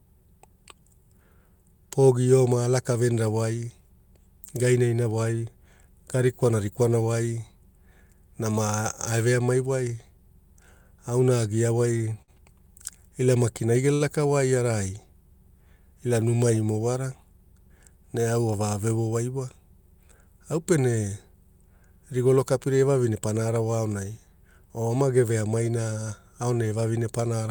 Pogi oma alaka venira wai, gainaina wai, ga rikwana rikwana wai, numa aveamai wai auna agia wai ila maki ai gelakawai araai ila mimaimo wara ne au ave oveva ova wai au pere rigolo kapirai e vavine para arava aonai o omu eveamaina aonai e vavine para